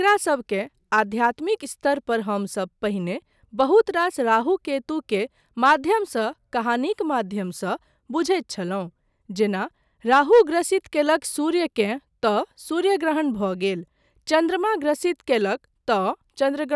एकरासबकेँ आध्यात्मिक स्तर पर हमसब पहिने बहुत रास राहु केतु के माध्यमसँ कहानीक माध्यमसंँ बुझैत छलहुँ जेना राहु ग्रसित कयलक सूर्यकेँ तँ सूर्यग्रहण भऽ गेल, चन्द्रमा ग्रसित कयलक तँ चन्द्रग्रहण